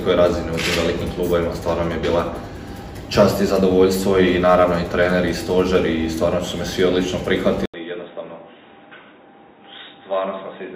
razini u velikim klubovima. Stvarno mi je bila čast i zadovoljstvo i naravno i trener i stožer i stvarno su me svi odlično prihvatili i jednostavno stvarno sam se